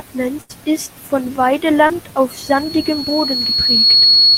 Departements ist von Weideland auf sandigem Boden geprägt.